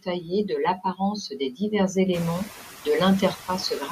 détaillée de l'apparence des divers éléments de l'interface